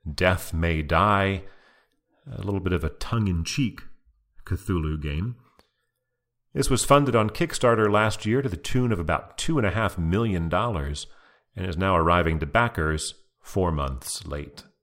Death May Die, a little bit of a tongue in cheek Cthulhu game. This was funded on Kickstarter last year to the tune of about $2.5 million and is now arriving to backers four months late.